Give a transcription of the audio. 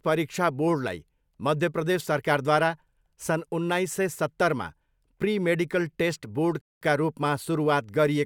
परीक्षा बोर्डलाई मध्य प्रदेश सरकारद्वारा सन् उन्नाइस सय सत्तरमा प्री मेडिकल टेस्ट बोर्डका रूपमा सुरुवात गरिएको